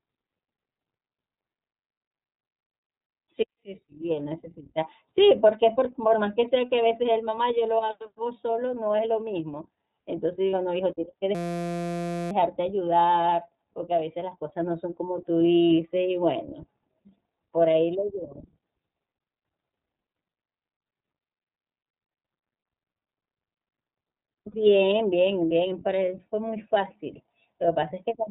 Sí, sí, sí, sí, él necesita. Sí, porque es por, por más que sea que a veces el mamá yo lo hago solo, no es lo mismo. Entonces digo, no, hijo, tienes que dejarte ayudar, porque a veces las cosas no son como tú dices, y bueno, por ahí lo llevo. Bien, bien, bien. Para él fue muy fácil. Lo que pasa es que también,